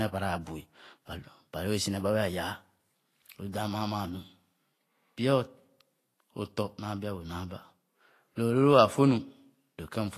apara abui ba ba wēē ye si nee ba we’a yaa. O’dāān maa maa nu. Pya o’ o’tɔ naa bia bu nààbāh. Lōō lu lōō waa fōh nu dōō kēm